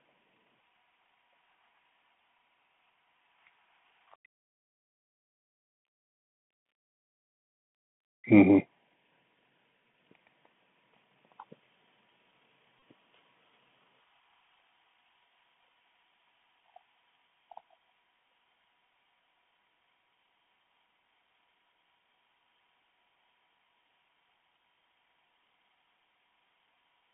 hmm